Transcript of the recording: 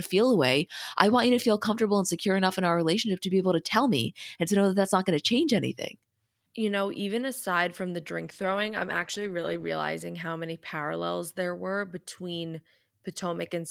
feel a way. I want you to feel comfortable and secure enough in our relationship to be able to tell me and to know that that's not going to change anything. You know, even aside from the drink throwing, I'm actually really realizing how many parallels there were between – Potomac and